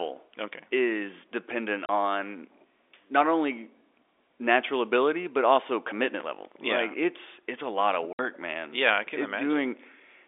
okay. is dependent on not only natural ability but also commitment level. Yeah. Like it's it's a lot of work, man. Yeah, I can it, imagine. Doing